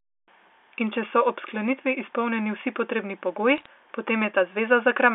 In če so ob sklenitvi izpolnjeni vsi potrebni pogoji, potem je ta zveza zakrament.